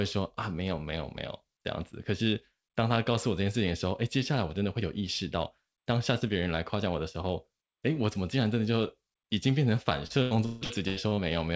会说啊，没有没有没有这样子。可是当他告诉我这件事情的时候，哎，接下来我真的会有意识到，当下次别人来夸奖我的时候，哎，我怎么竟然真的就。已经变成反射动作的，就直接说没有没